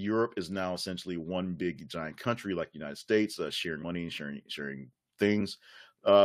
Europe is now essentially one big giant country like the United States, uh, sharing money and sharing sharing things. Uh,